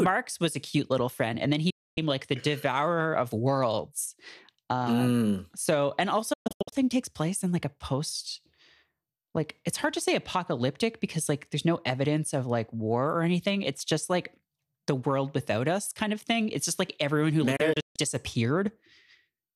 Marx was a cute little friend, and then he like the devourer of worlds. Um, mm. So, and also the whole thing takes place in like a post. Like it's hard to say apocalyptic because like there's no evidence of like war or anything. It's just like the world without us kind of thing. It's just like everyone who lived there just disappeared.